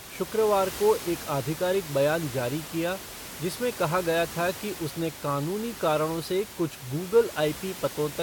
शुक्रवार को एक आधिकारिक बयान जारी किया, जिसमें कहा गया था कि उसने कानूनी कारणों से कुछ गूगल आईपी पतों तक